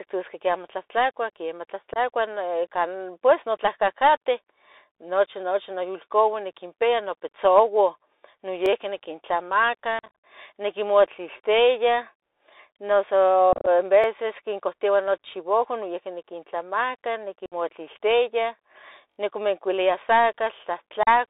tictusqueh que amo tlahtlacuah quiemah tlahtlacuah nnecah pues notlahca cateh, nochi, nochi noyulcauah niquimpia, nopitzouah, noyiqui niquintlamaca, niquimutliltya, noso en veces niquincauteua nochivohua noyihqui niquintlamaca niquimutliltiya, nicomoncuilia sacatl, tlahtlacuah